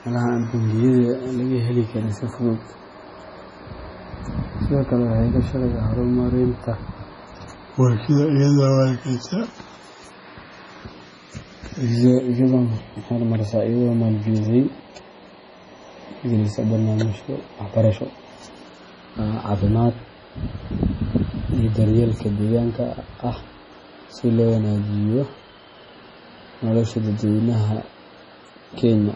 meelaha aan bangiyada laga heli karin si fudud, sidoo kale waxay ka shaqaysaa horumarinta bulshada iyadoo maalgelisa barnaamijyo waxbarasho, caafimaad, iyo daryeelka deegaanka ah si loo wanaajiyo nolosha dadweynaha Kenya.